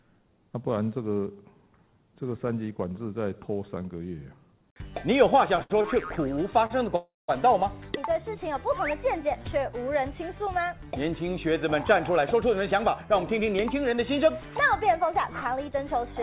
那不然这个这个三级管制再拖三个月呀？你有话想说却苦无发声的管道吗？你对事情有不同的见解，却无人倾诉吗？年轻学子们站出来，说出你们的想法，让我们听听年轻人的心声。闹变风向，强力征求学